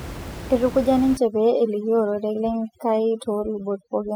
Eitukuja ninche pee elikio ororei lenkai too lubot pooki